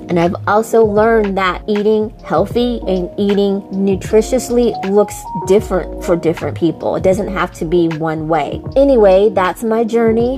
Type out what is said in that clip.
And I've also learned that eating healthy and eating nutritiously looks different for different people. It doesn't have to be one way. Anyway, that's my journey.